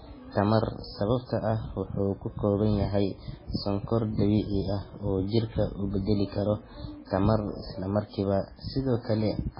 tamar sababtoo ah wuxuu ka kooban yahay sonkor dabiici ah oo jirka u beddeli karo tamar isla markiiba. Sidoo kale,